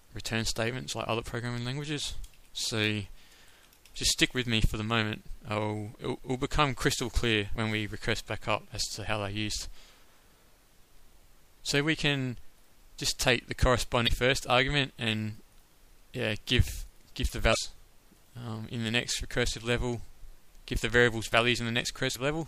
return statements like other programming languages so just stick with me for the moment. I'll, it'll, it'll become crystal clear when we recurse back up as to how they're used. So we can just take the corresponding first argument and yeah, give give the values um, in the next recursive level, give the variables values in the next recursive level.